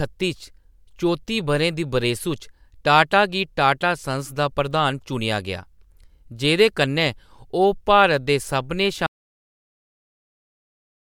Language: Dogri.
ठत्ती च, चौती बʼरें दी बरेसू च, टाटा गी टाटा सन्स दा प्रधान चुनेआ गेआ, जेह्‌‌‌दे कन्नै ओह्‌‌ भारत दे सभनें शा